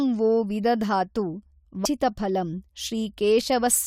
ವೋ ವಿದಧಾತು ವಾಂಛಿತಫಲಂ ಶ್ರೀಕೇಶವಸ್ಸರ್ವದಾ।